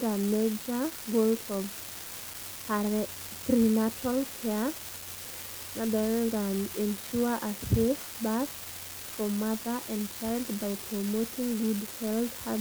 major goals of prenatal care nadolita ensure a safe a birth for mother and child by promoting good health